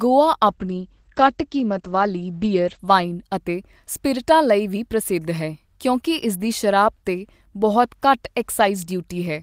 ਗੋਆ ਆਪਣੀ ਘੱਟ ਕੀਮਤ ਵਾਲੀ ਬੀਅਰ, ਵਾਈਨ ਅਤੇ ਸਪਿਰਟਾ ਲਈ ਵੀ ਪ੍ਰਸਿੱਧ ਹੈ ਕਿਉਂਕਿ ਇਸਦੀ ਸ਼ਰਾਬ 'ਤੇ ਬਹੁਤ ਘੱਟ ਐਕਸਾਈਜ਼ ਡਿਊਟੀ ਹੈ।